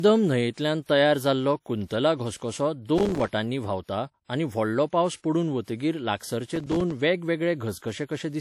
कदम न्हंयेंतल्यान तयार जाल्लो कुंतला घसघसो दोन वटांनी व्हांवता आनी व्हडलो पावस पडून वतकीर लागसरचे दोन वेगवेगळे घसघशे कशे